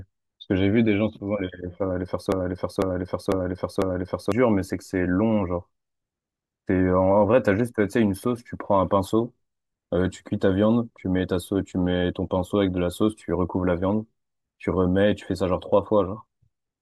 Parce que j'ai vu des gens souvent aller faire, aller faire ça dur, mais c'est que c'est long, genre. C'est, en, en vrai, t'as juste, tu sais, une sauce, tu prends un pinceau, euh, tu cuis ta viande, tu mets ta sauce, tu mets ton pinceau avec de la sauce, tu recouvres la viande, tu remets, tu fais ça genre trois fois, genre.